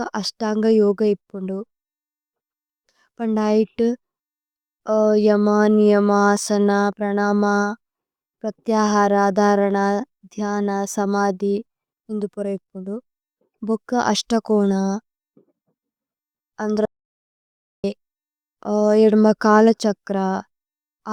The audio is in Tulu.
അശ്തന്ഗ യോഗ। ഇപ്പുന്ദു പന്ദയിതു, യമ, നിയമ, അസന, പ്രനമ। പ്രത്യഹര, ധരന, ധ്യന, സമധി ഭോക്ക അശ്ത। കോന അന്ദ്രസ്ത ഏദ്മ കാല ഛക്ര